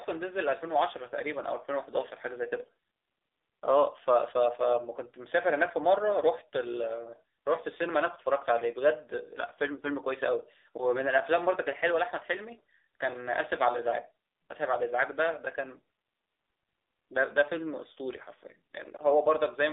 اصلا نزل 2010 تقريبا او 2011 حاجه زي كده اه ف ف فما كنت مسافر هناك في مره رحت ال... رحت السينما هناك اتفرجت عليه بجد لا فيلم فيلم كويس قوي ومن الافلام برضه كانت حلوه لاحمد حلمي كان اسف على الازعاج اسف على الازعاج ده ده كان ده ده فيلم اسطوري حرفيا لان هو برضك زي ما